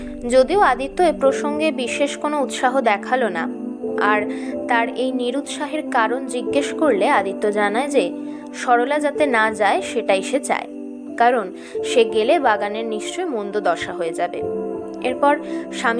যদিও আদিত্য এ প্রসঙ্গে বিশেষ কোনো উৎসাহ দেখালো না আর তার এই নিরুৎসাহের কারণ জিজ্ঞেস করলে আদিত্য জানায় যে সরলা যাতে না যায় সেটাই সে চায় কারণ সে গেলে বাগানের নিশ্চয় মন্দ দশা হয়ে যাবে এরপর স্বামী